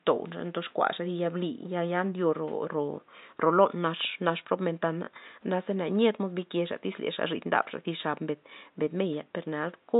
ntouxa ntoux kuaxa thi ya bli ya- ya ndyo ro- ro- ro lon nax nax prob men tana naze na yied mod kexa tyz lexa ryd ndabxa thi xab mbed mbed meya